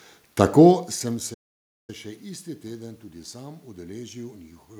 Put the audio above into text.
Tako sem se še isti teden tudi sam udeležil njihovega